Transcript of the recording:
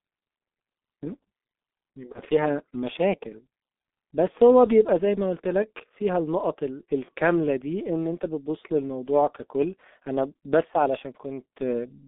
مم. يبقى فيها مشاكل بس هو بيبقى زي ما قلت لك فيها النقط ال- الكاملة دي ان انت بتبص للموضوع ككل انا بس علشان كنت